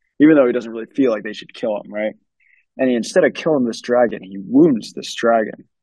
even though he doesn't really feel like they should kill him, right? And he, instead of killing this dragon, he wounds this dragon.